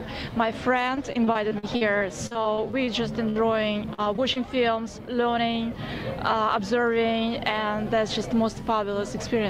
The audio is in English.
My friend invited me here, so we're just enjoying uh, watching films, learning, uh, observing, and that's just the most fabulous experience.